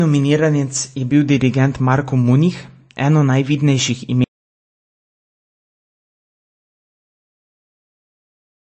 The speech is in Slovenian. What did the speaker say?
nominiranec je bil dirigent Marko Munih, eno najvidnejših imen,